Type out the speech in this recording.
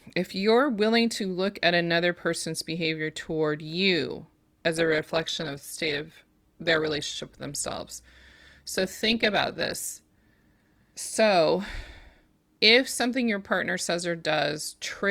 if you're willing to look at another person's behavior toward you as a reflection of the state of their relationship with themselves. So think about this. So, if something your partner says or does